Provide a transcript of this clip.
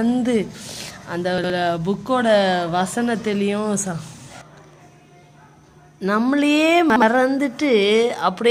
மறந்து அந்த புக்கோட வசனத்திலையும் ச நம்மளையே மறந்துட்டு அப்படியே